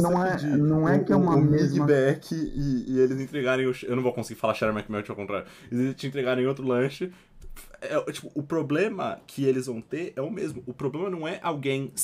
você não é- pedir é, não é um, que é uma um mesma... Big e, e, eles entregarem o, Eu não vou conseguir falar Shadow McMelt ao contrário. Eles te entregarem outro lanche, é, é, tipo, o problema que eles vão ter é o mesmo. O problema não é alguém